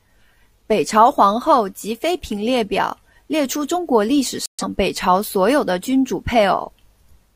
北朝皇后及妃嫔列表列出中国历史上北朝所有的君主配偶。